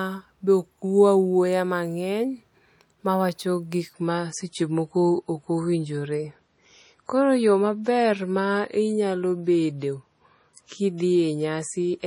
be okwuo awuoya mang'eny, ma wacho gik ma seche moko ok owinjore. Koro yo maber ma inyalo bedo kidhi e nyasi